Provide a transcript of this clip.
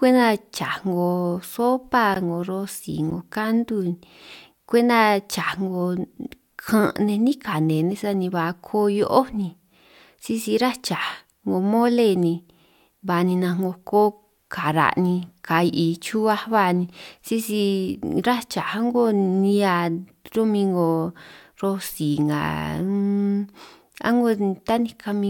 chaj, 'ngo sopa 'ngo rosi 'ngo kantu kwenta chaj 'ngo kan' nej 'nín kane nej sani ba koo hio'ó ni, sisi rá chaj 'ngo mole ni ba ninanj 'ngo koo kara' ni ka'i chuhuaj ba ni sisi ráj chaj a'ngo nihia ro'min 'ngo rosi nga a'ngo tanej kamin